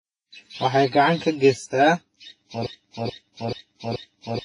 Waxay gacan ka geystaan